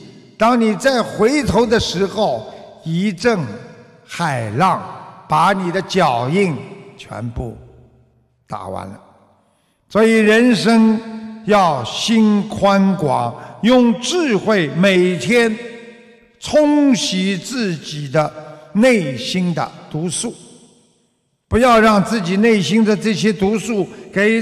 当你再回头的时候，一阵海浪把你的脚印全部打完了。所以，人生要心宽广。用智慧每天冲洗自己的内心的毒素，不要让自己内心的这些毒素给